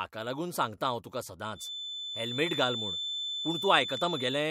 हाका लागून सांगता तुका हांव सदांच, हॅल्मेट घाल म्हूण. पूण तूं आयकता म्हगेलें?